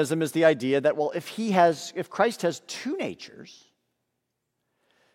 is the idea that, well, if he has, if Christ has two natures,